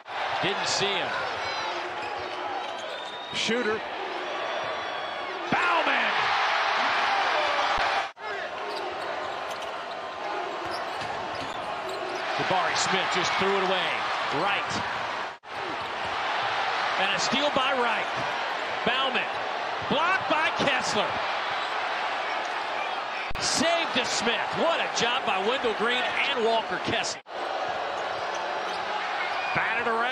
Didn't see him. Shooter. Baumann. Jabari Smith just threw it away. Right. And a steal by Wright. Baumann. Blocked by Kessler. Saved to Smith. What a job by Wendell Green and Walker Kessler. Batted